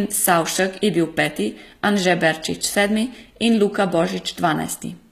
Savšek je bil peti, Anže Berčič sedmi in Luka Božič dvanajsti.